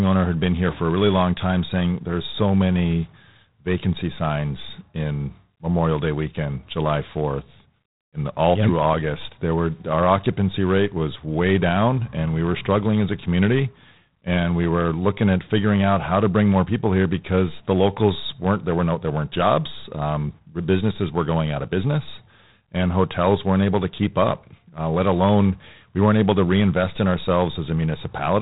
owner who'd been here for a really long time, saying there's so many vacancy signs in Memorial Day weekend, July 4th, and all yep. through August. There were our occupancy rate was way down, and we were struggling as a community. And we were looking at figuring out how to bring more people here because the locals weren't there were no there weren't jobs. Um, businesses were going out of business and hotels weren't able to keep up. Uh, let alone we weren't able to reinvest in ourselves as a municipalities